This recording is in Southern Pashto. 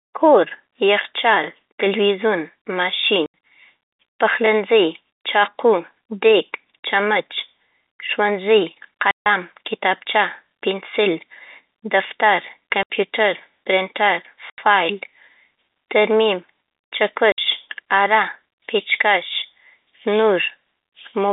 کور: یخچال، تلویزیون، ماشین پخلنځی: چاقو، دیګ، چمچ ښوونځی: قلم، کتابچه، پنسل دفتر: کمپیوټر، پرنټر، فایل ترمیم: چکش، اره، پیچ‌کش نور: